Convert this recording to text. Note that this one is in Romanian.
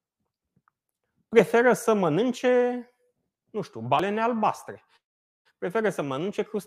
Preferă să mănânce, nu știu, balene albastre preferă să mănânce